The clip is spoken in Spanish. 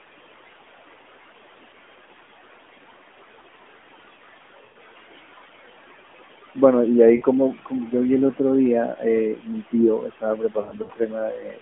Bueno, y ahí como, como yo vi el otro día, eh, mi tío estaba preparando crema de,